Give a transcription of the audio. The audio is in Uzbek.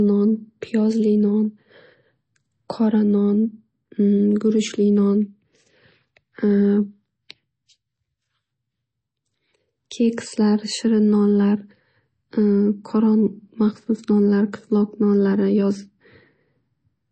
piyozli non, qora non, guruchli non, kekslar, shirin nonlar, qoron maxsus nonlar, qishloq nonlari, yoz